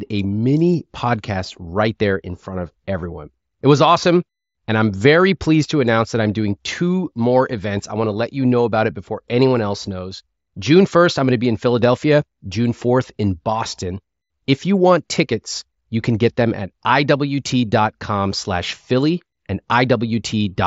a mini podcast right there in front of everyone. It was awesome. And I'm very pleased to announce that I'm doing two more events. I want to let you know about it before anyone else knows. June 1st, I'm going to be in Philadelphia, June 4th in Boston. If you want tickets, you can get them at iwt.com slash Philly and iwt.com